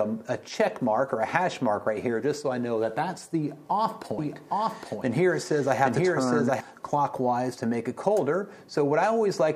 a, a check mark or a hash mark right here just so I know that that's the off point. Then here it says I have to turn clockwise to make it colder. So what I always like